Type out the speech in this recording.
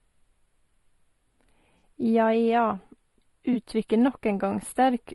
IAEA uttrykker nok en gang sterk